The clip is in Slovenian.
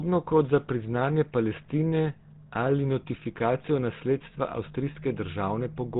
kot za priznanje Palestine ali notifikacijo nasledstva Avstrijske državne